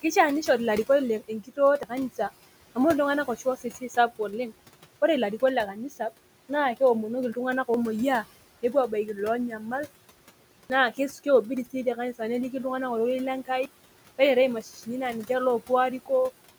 kishaa nishori ilarikok enkitoo te kanisa amu iltunganak oshi ooas esiai spuk oleng, keomonoki iltunganak oo moyiaa, nepuo aabaiki iloo nyamal, naa keobiri sii te kanisa neliki iltung'anak ororei lenkai. ore eetae imashshini nepuuo arikoo,